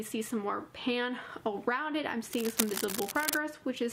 see some more pan around it. I'm seeing some visible progress, which is